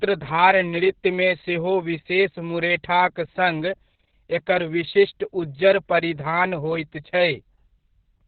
सूत्रधार नृत्यमे सेहो विशेष मुरेठाक सङ एकर विशिष्ट उज्जर परिधान होइत छै।